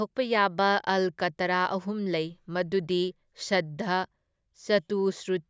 ꯌꯥꯕ ꯑꯜꯀꯥꯇꯔꯥ ꯑꯍꯨꯝ ꯂꯩ, ꯃꯗꯨꯗꯤ ꯁꯨꯗ꯭ꯙ, ꯆꯇꯨꯁ꯭ꯔꯨꯇꯤ